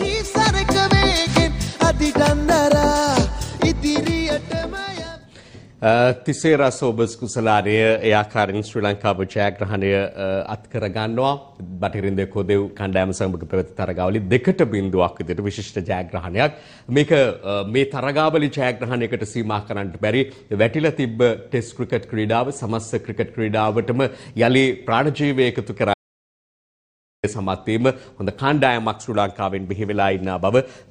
සරකමයකින් අධිගන්දරා. තිසේ රස ඔබස් කුසලාරය එයාකාරින් ශ්‍රී ලංකාව ජයග්‍රහණය අත්කර ගන්නවා බටහිරින් දෙකෝදෙව් කණ්ඩායම සමග පැවති තරගාවලි දෙකට බිඳුවක් විදිහට විශිෂ්ට ජයග්‍රහණයක් මේක මේ තරගාවලි ජයග්‍රහණයකට සීමා කරන්නට බැරි වැටිලා තිබ්බ ටෙස්ට් ක්‍රිකට් ක්‍රීඩාව සමස්ත ක්‍රිකට් ක්‍රීඩාවටම යලි ප්‍රාණජීවය එකතු කරන්නට සමත් වීම හොඳ කණ්ඩායමක් ශ්‍රී ලංකාවෙන් බිහි වෙලා ඉන්නා බව